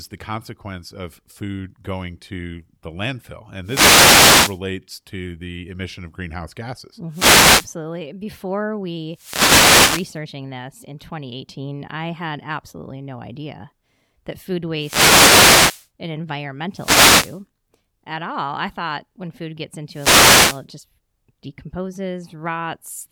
the consequence of food going to the landfill. And this this relates to the emission of greenhouse gases. Mm-hmm, absolutely. Before we started researching this in 2018, I had absolutely no idea that food waste was an environmental issue at all. I thought when food gets into a landfill, it just decomposes, rots,